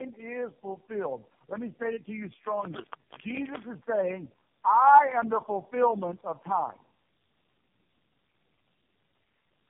is fulfilled. Let me state it to you stronger. Jesus is saying, I am the fulfillment of time.